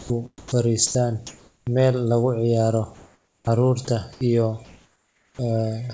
fariistaan, meel lagu ciyaaro carruurta, iyo